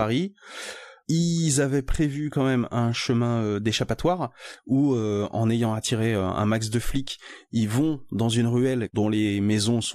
Paris. Ils avaient prévu quand même un chemin euh, d'échappatoire où, euh, en ayant attiré euh, un max de flics, ils vont dans une ruelle dont les maisons sont